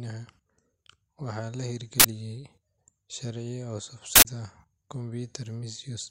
Waxaa la hirgeliyay sharciyo cusub sida Computer Misuse